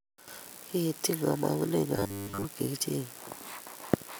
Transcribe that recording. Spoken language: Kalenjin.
kiityi kamong'uneng'wany eng tukuk chekichenyei